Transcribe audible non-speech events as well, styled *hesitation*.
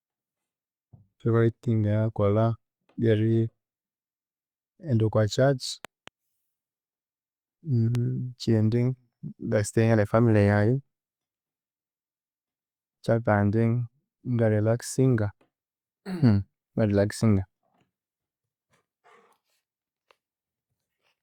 Favorite thing eyangakolha ryeri ghenda okwachurch *hesitation* kyindi ingastayinga nefamily yayi, kyakandi ingarelaxinga *hesitation* ingarelaxinga.